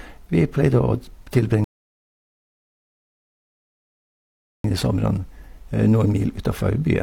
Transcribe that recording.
Vi pleide å t tilbringe somrene noen mil utafor byen.